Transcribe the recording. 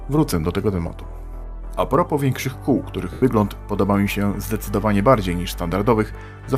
wrócę do tego tematu. A propos większych kół, których wygląd podoba mi się zdecydowanie bardziej niż standardowych,